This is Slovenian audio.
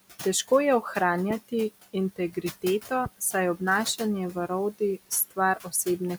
Težko je ohranjati integriteto, saj je obnašanje v rodi stvar osebne